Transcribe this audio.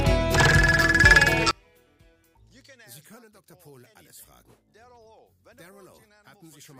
Sie können Dr. Pohl alles fragen. Daryl O, hatten Sie schon